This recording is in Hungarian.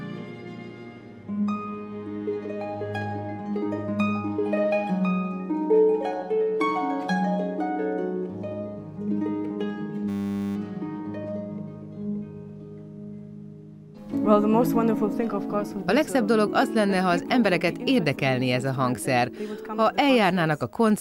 A legszebb dolog az lenne, ha az embereket érdekelni ez a hangszer, ha eljárnának a